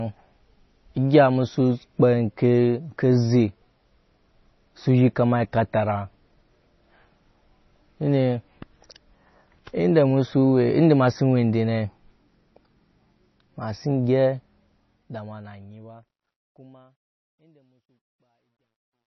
egya musu kpaa ŋke eme eze su yike ama ekatara ende ema si we ende ne ema si engyɛp damuwa na anyi ba kuma ende musu kpaa egya oŋke